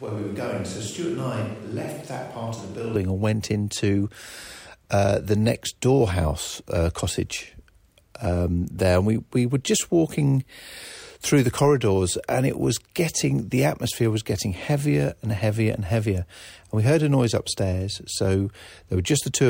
where we were going. So Stuart and I left that part of the building and went into uh, the next door house uh, cottage um, there. And we, we were just walking through the corridors, and it was getting the atmosphere was getting heavier and heavier and heavier. And we heard a noise upstairs, so there were just the two